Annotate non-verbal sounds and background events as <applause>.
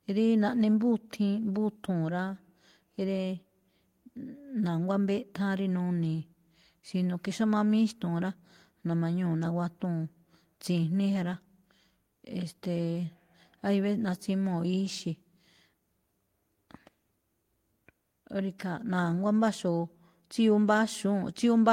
rí naꞌne mbúthiin mbúthuu̱n rá, ree <hesitation> na̱nguá mbéꞌtháán rí nuni̱i̱, sino que xámá míxtu̱u̱n rá, na̱ma̱ñuu̱ naguatuu̱n tsi̱jní ja rá, e̱ste̱e̱, <hesitation> hay veces natsimuu̱ ixi̱ <hesitation> rí ikhaa̱, na̱nguá mbáxu̱u̱ꞌ, tsíyoo mbáxúu̱nꞌ, tsíyoo